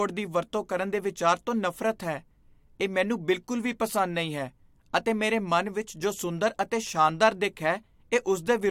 ਦੀ ਵਰਤੋਂ ਕਰਨ ਦੇ ਵਿਚਾਰ ਤੋਂ ਨਫ਼ਰਤ ਹੈ। ਇਹ ਮੈਨੂੰ ਬਿਲਕੁਲ ਵੀ ਪਸੰਦ ਨਹੀਂ ਹੈ ਅਤੇ ਮੇਰੇ ਮਨ ਵਿੱਚ ਜੋ ਸੁੰਦਰ ਅਤੇ ਸ਼ਾਨਦਾਰ ਦਿੱਖ ਹੈ ਇਹ ਉਸ ਦੇ